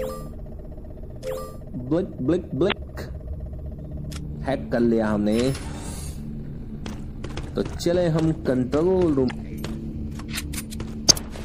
bleak bleak bleak hack कर लिया हमने तो चले हम कंट्रोल रूम